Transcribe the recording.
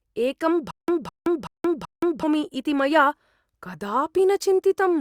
एकं प्राप्नोमि इति मया कदापि न चिन्तितम्,